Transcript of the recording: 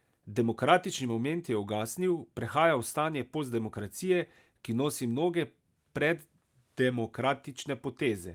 Demokratični moment je ugasnil, prehaja v stanje postdemokracije, ki nosi mnoge preddemokratične poteze.